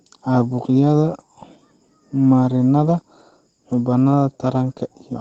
caabuqyada marinnada xubnaha taranka iyo